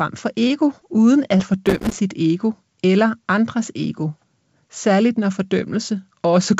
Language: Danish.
frem for ego, uden at fordømme sit ego eller andres ego. Særligt når fordømmelse også